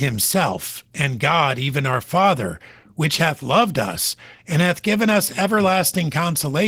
Himself, and God, even our Father, which hath loved us, and hath given us everlasting consolation